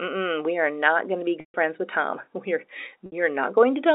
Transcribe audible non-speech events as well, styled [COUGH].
"Mm, we are not going to be friends with Tom. [LAUGHS] We're you're not going to Tom's